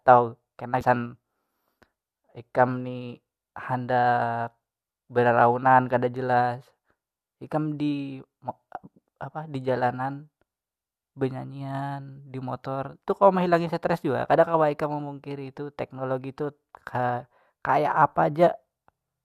atau kena gasan ikam ni handak bereraunan kada jelas ikam di- me- ek- apa di jalanan benyanyian di motor tu kawa mehilangi satres jua kada kawa ikam memungkiri itu teknologi tu ke- kaya apa ja